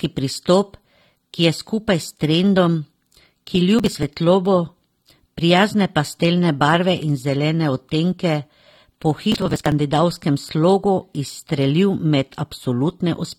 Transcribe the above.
pristop, ki je skupaj s trendom, ki ljubi svetlobo, prijazne pastelne barve in zelene odtenke, pohištvo v skandinavskem slogu izstrelil med absolutne